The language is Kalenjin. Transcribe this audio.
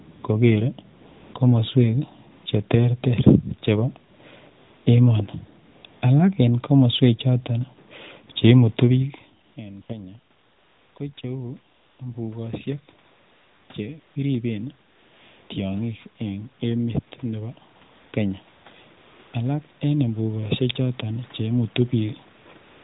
kokeren komoswek cheterter chebo emet alak en komoswechoton cheimutu biik en kenya ko cheu mbukoshek che kiriben tyong'ik eng' emet nebo Kenya alak en mbukoshek choton cheimutu biik